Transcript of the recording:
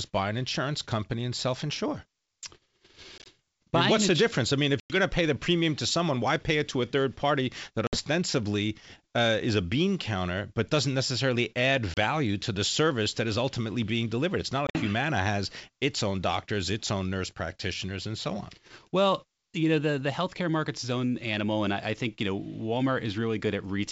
buy an insurance company and self-insure? I mean, what's the difference? I mean, if going to pay the premium to someone, why pay it to a third party that ostensibly uh, is a bean counter, but doesn't necessarily add value to the service that is ultimately being delivered? It's not like Humana has its own doctors, its own nurse practitioners, and so on. Well, you know the the healthcare market's its own animal, and I, I think you know Walmart is really good at